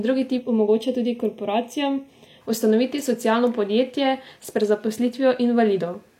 drugi tip omogoča tudi korporacijam ustanoviti socialno podjetje s prezaposlitvijo invalidov.